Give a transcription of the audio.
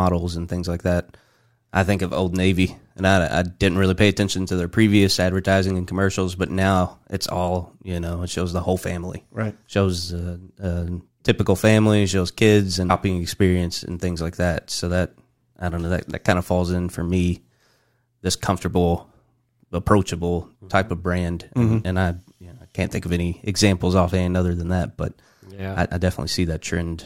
models and things like that, I think of Old Navy and I, I didn't really pay attention to their previous advertising and commercials, but now it's all you know. It shows the whole family, right? Shows a uh, uh, typical family, shows kids and shopping experience and things like that. So that I don't know that that kind of falls in for me. This comfortable, approachable type of brand, mm-hmm. and, and, I, you know, I can't think of any examples offhand other than that, but yeah, I, I definitely see that trend.